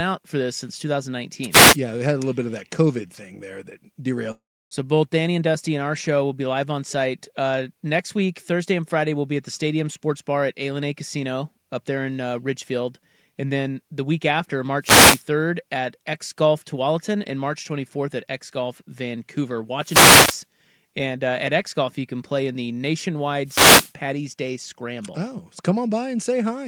out for this since 2019. Yeah, they had a little bit of that COVID thing there that derailed So, both Danny and Dusty and our show will be live on site. Uh, next week, Thursday and Friday, we'll be at the Stadium Sports Bar at ilani Casino up there in uh, Ridgefield. And then the week after, March 23rd at X Golf Tualatin and March 24th at X Golf Vancouver. Watching hoops. And uh, at X Golf, you can play in the nationwide St. Patty's Day Scramble. Oh, so come on by and say hi.